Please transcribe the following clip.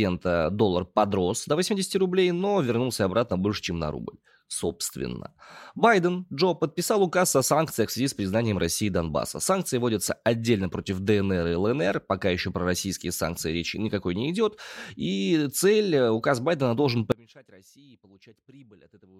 президента доллар подрос до 80 рублей, но вернулся обратно больше, чем на рубль собственно. Байден, Джо, подписал указ о санкциях в связи с признанием России Донбасса. Санкции вводятся отдельно против ДНР и ЛНР, пока еще про российские санкции речи никакой не идет. И цель, э, указ Байдена должен